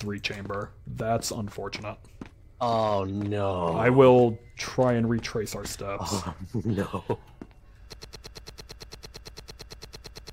chamber. That's unfortunate. Oh no. I will try and retrace our steps. Oh, no.